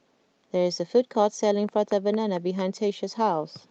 there is a food court selling Prata Banana behind Tyesha's house